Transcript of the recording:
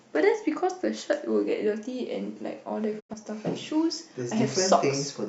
but that's because the shirt will get dirty and like all that of stuff like shoes I have socks